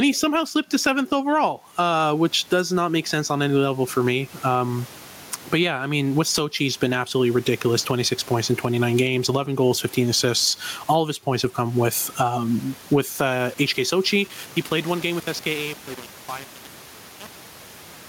he somehow slipped to seventh overall uh which does not make sense on any level for me um but yeah, I mean, with Sochi's been absolutely ridiculous 26 points in 29 games, 11 goals, 15 assists. All of his points have come with um, with uh, HK Sochi. He played one game with SKA, played like five minutes, and they were like, nope, you're going to, to